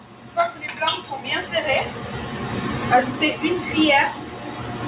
Une fois que les blancs sont bien serrés, ajoutez une cuillère